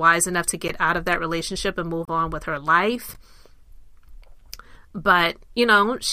wise enough to get out of that relationship and move on with her life. But, you know,